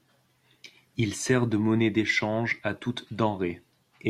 Il sert de monnaie d'échange à toute denrée, et